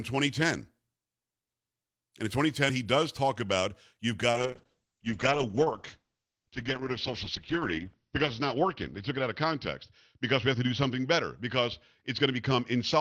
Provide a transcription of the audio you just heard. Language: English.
2010. And in 2010, he does talk about you've got to you've got to work to get rid of Social Security because it's not working. They took it out of context because we have to do something better because it's going to become insolvent